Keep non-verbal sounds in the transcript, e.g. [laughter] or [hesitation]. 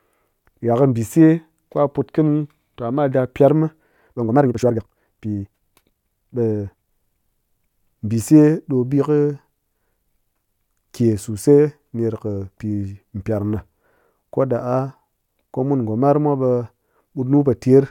[hesitation] ha kɨ bise ko ha ma da pyrem mi ɓe ngo mar gyi po shwargak pi ɓe [hesitation] bise ɗo bi kɨ ke sosai ner kɨ [hesitation] pi pyrem ɗa ko ɗa'a ko mun ngo mar mwa ɓe but nu po ter